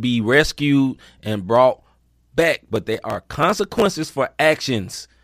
be rescued and brought back, but there are consequences for actions.